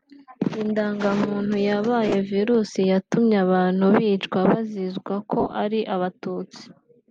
Indangamuntu yabaye virusi yatumye abantu bicwa bazizwa ko ari abatutsi